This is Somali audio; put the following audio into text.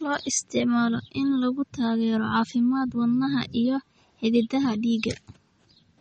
Loo isticmaalo in lagu taageero caafimaadka wadnaha iyo xididdada dhiigga.